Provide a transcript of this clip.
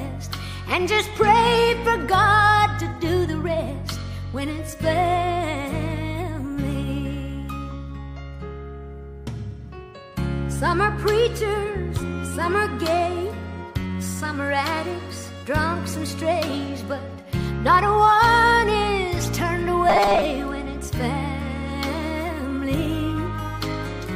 best, and just pray for God to do the rest when it's family. Some are preachers, some are gay, some are addicts, drunks, and strays, but not a one